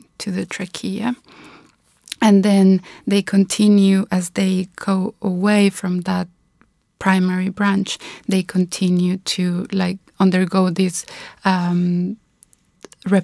to the trachea and then they continue as they go away from that primary branch they continue to like undergo this um,